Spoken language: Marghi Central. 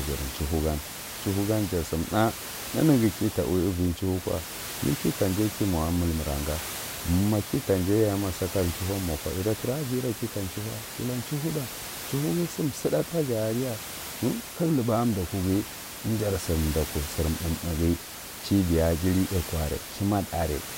judu chauhu gam, chauhu gam ja sumtha nenegh kita lewi ivi chauhu ko me kita jaye ki mo a melmera gan, um akita jayaye ma sakar chauhun mo ko itra a vira kita chauh kila chauhu thah chauhughi sisutha taja achiya ka ghir laba ahɗakughi ija sir vaku vir tham thamghi, chi beya jiri phaku are, kibathu are,